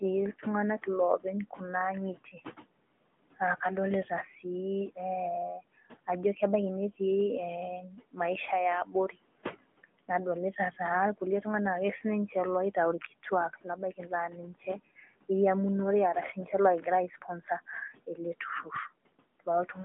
sii iltung'ana loopeny kuna ang'itie aa kadolita sii ajo ebaki neetii maisha ee abori nadolita kulie tung'ana ake sii ninche loitayu irkituak labakii naa ninche irmanure ashu ninche logira aii sponsor ele turur loo ltung'ana